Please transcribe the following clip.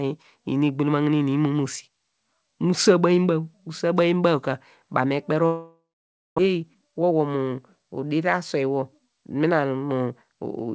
lnum nu igbulamagne nu imosi, mu sabainbaw mu sabainbaw ka baw nu kperi heyi wor mu idi te aswei wor, mina mu